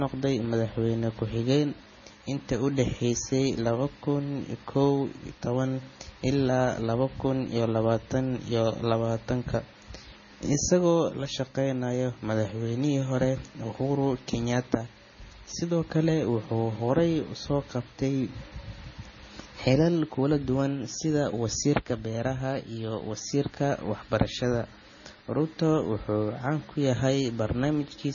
noqday madaxweyne ku xigeen intii u dhaxeysay laba kun iyo kow iyo toban ilaa laba kun iyo labaatan iyo labaatanka, isagoo la shaqeynayay madaxweynihii hore Uhuru Kenyatta. Sidoo kale, wuxuu horay usoo qabtay xilal kala duwan sida wasiirka beeraha iyo wasiirka waxbarashada. Ruto wuxuu caan ku yahay barnaamijkiisa